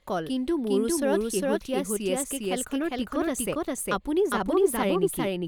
কল, কিন্তু মোৰ ওচৰত শেহতীয়া চি.এচ.কে. খেলখনৰ টিকট আছে। আপুনি যাব বিচাৰে